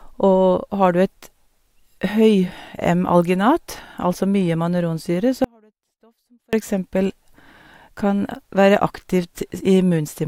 Og har du et høy-M-alginat, altså mye mannuronsyre, så eksempel kan være aktivt s i